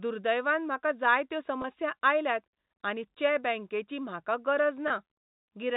दुर्दैवान म्हाका जायत्यो समस्या आयल्यात आनी चे बॅंकेची म्हाका गरज ना गिरायक